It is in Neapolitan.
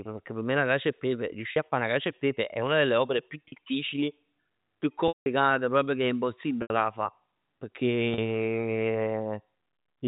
Pecchè p' me la cacio e pepe, riuscì 'a fa 'na cacio e pepe è una delle opere più difficili, più complicate, proprj che è impossibil dà fa. Pecchè